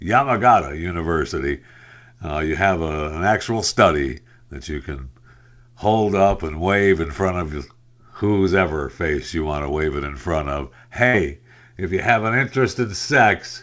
Yamagata University. Uh, you have a, an actual study that you can hold up and wave in front of whose ever face you want to wave it in front of. Hey, if you have an interest in sex